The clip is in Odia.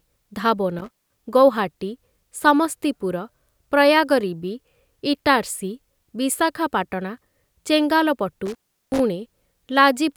ଧାବୋନ, ଗୌହାଟୀ, ସମସ୍ତିପୁର, ପ୍ରୟାଗରୀବି, ଇଟାର୍ସି, ବିଶାଖାପାଟଣା, ଚେଙ୍ଗାଲପଟୁ, ପୁଣେ, ଲାଜିପୁର,